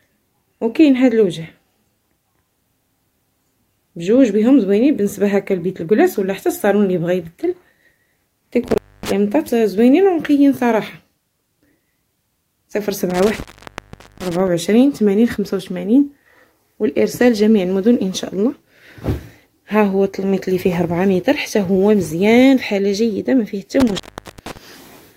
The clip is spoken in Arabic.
وكاين هاد الوجه بجوج بهم زوينين بالنسبه هكا لبيت الكلاس ولا حتى الصالون اللي بغى يبدل ديكور الامطات زوينين ونقيين صراحه صفر سبعة وعشرين تمانين خمسة وثمانين والإرسال جميع المدن إن شاء الله ها هو طلميت اللي فيه ربعة متر حتى هو مزيان الحالة جيدة ما فيه حتى